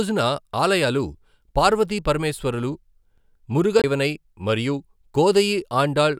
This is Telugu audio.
రోజున ఆలయాలు పార్వతి పరమేశ్వరలు, మురుగన్ దైవనై, మరియు కోదయి ఆండాళ్